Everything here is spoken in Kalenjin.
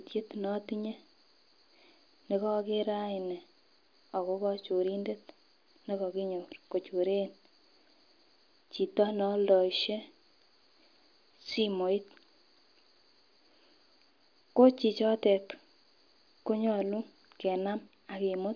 ne otinye nekoker rainin akobo chorindet nekokinyor kochoren chito neoldoishe simoit, ko chichotet konyolu kenam ak kimut